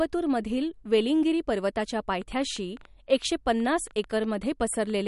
मधील वेलींगिरी पर्वताच्या पायथ्याशी एकशे पन्नास एकरमध्ये पसरलेले